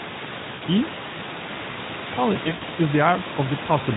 i Politics is the art of the possible,